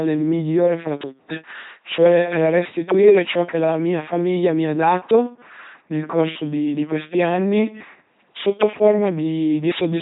migliore fra tutte, cioè eh, restituire ciò che la mia famiglia mi ha dato nel corso di, di questi anni sotto forma di, di